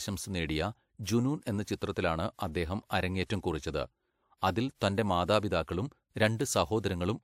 പ്രശംസ നേടിയ ജുനൂൺ എന്ന ചിത്രത്തിലാണ് അദ്ദേഹം അരങ്ങേറ്റം കുറിച്ചത്, അതിൽ തൻ്റെ മാതാപിതാക്കളും രണ്ട് സഹോദരങ്ങളും